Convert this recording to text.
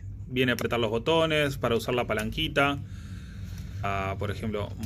viene para apretar los botones, para usar la palanquita, para, por ejemplo,